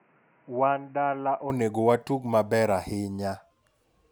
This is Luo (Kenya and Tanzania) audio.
Wan dala onego watug maber ahinya.